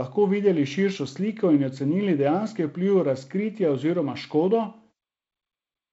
lahko videli širšo sliko in ocenili dejanski vpliv razkritja oziroma škodo, so povedali